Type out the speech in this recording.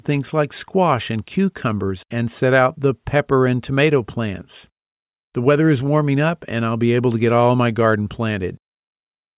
things like squash and cucumbers and set out the pepper and tomato plants. The weather is warming up, and I'll be able to get all my garden planted.